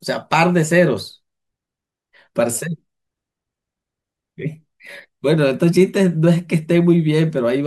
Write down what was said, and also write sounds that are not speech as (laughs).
o sea, par de ceros. Parcero. (laughs) Bueno, estos chistes no es que estén muy bien, pero ahí